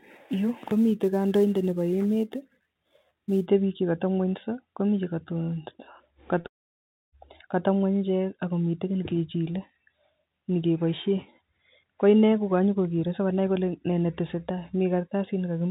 Yuu komiten kondointet nebo emet, miten biik chekotebngwenyso komii chekotononso, koteb ngweny icheek ak komiten kiit nekechile nekeboishe, ko inee kokanyokokeree sikonai kole nee netesetai mii karstasit nekokimin